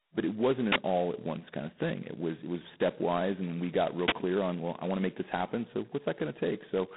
but it wasn't an all at once kind of thing. It was it was stepwise, and we got real clear on well, I want to make this happen. So what's that going to take? So